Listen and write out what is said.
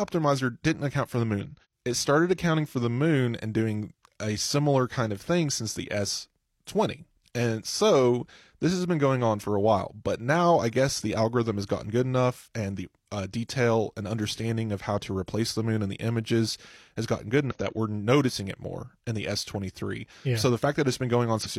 optimizer didn't account for the moon then it started accounting for the moon and doing a similar kind of thing since the s20 and so this has been going on for a while but now i guess the algorithm has gotten good enough and the uh, detail and understanding of how to replace the moon in the images has gotten good that we're noticing it more in the S23. Yeah. So the fact that it's been going on is